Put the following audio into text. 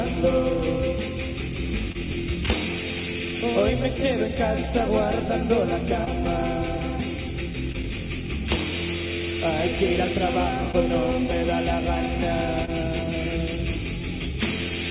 ando. Hoy me quedo en casa guardando la cama. Hay que ir al trabajo, no me da la gana.